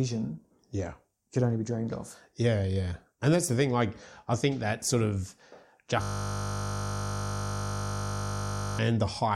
vision yeah could only be dreamed of yeah yeah and that's the thing like i think that sort of and the high